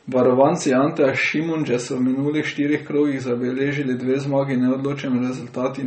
Varovanci Anteja Šimundže so v minulih štirih krogih zabeležili dve zmagi, neodločen rezultat in